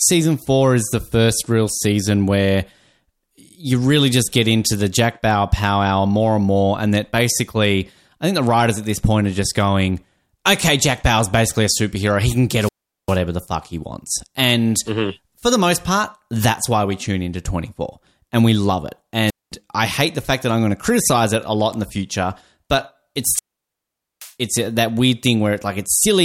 season four is the first real season where you really just get into the jack bauer power hour more and more and that basically I think the writers at this point are just going, okay, Jack Bauer's basically a superhero. He can get whatever the fuck he wants. And mm-hmm. for the most part, that's why we tune into 24 and we love it. And I hate the fact that I'm going to criticize it a lot in the future, but it's It's that weird thing where it's like it's silly,